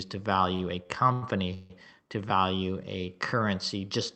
to value a company to value a currency just